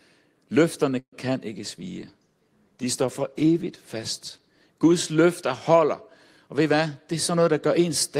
Løfterne kan ikke svige. De står for evigt fast. Guds løfter holder. Og ved I hvad? Det er sådan noget, der gør en